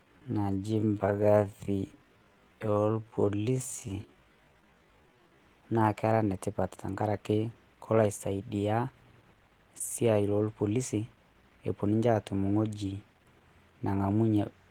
naji mbagathi olpolisi nakera enetipat tenkaraki kelo aisadia esiai olpolisi epuoo ninje atum ewueji nangamunye